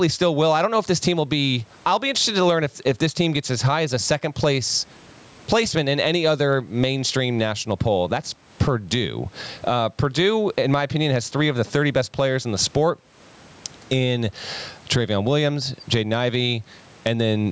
still will. I don't know if this team will be. I'll be interested to learn if, if this team gets as high as a second place placement in any other mainstream national poll. That's Purdue. Uh, Purdue, in my opinion, has three of the 30 best players in the sport in Trevion Williams, Jaden Ivey, and then